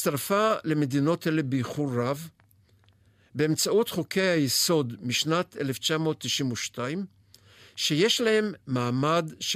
הצטרפה למדינות אלה באיחור רב, באמצעות חוקי היסוד משנת 1992, שיש להם מעמד של